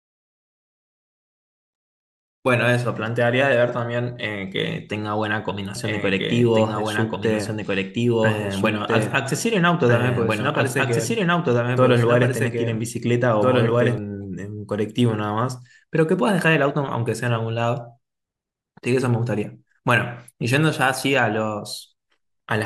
Bueno, eso, plantearía de ver también eh, que tenga buena combinación de colectivos, de subte, eh, bueno, ac- accesible en auto también, porque si no parece que todos los lugares tenés que ir en bicicleta o moverte en, en colectivo nada más, pero que puedas dejar el auto aunque sea en algún lado. Así que eso me gustaría. Bueno, y yendo ya así a los, a las